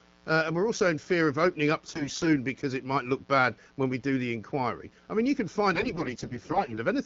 uh, and we're also in fear of opening up too soon because it might look bad when we do the inquiry. I mean, you can find anybody to be frightened of anything,